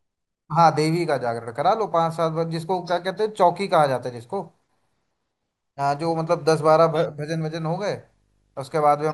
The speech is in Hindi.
हाँ देवी का जागरण करा लो पाँच सात भजन- जिसको क्या कहते हैं चौकी कहा जाता है जिसको हाँ जो मतलब दस बारह भ- भजन भजन हो गए उसके बाद में